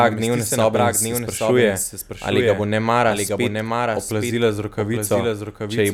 Namesti se na prag dnevne sobe in se sprašuje, ali ga bo nemara spet oplazila z rokavico,